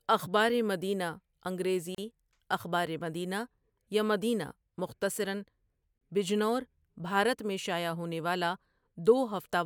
اخبارِ مدینہ انگریزی اخبارِ مدینہ ، یا مدینہ مختصراً، بجنور، بھارت میں شائع ہونے والا دو ہفتہ